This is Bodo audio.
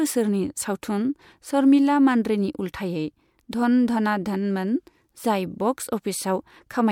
बोसोरनि सावथुन शर्मिला मान्द्रेनि उलथायै 'धन धना धन'मोन, जाय बक्स अफिसाव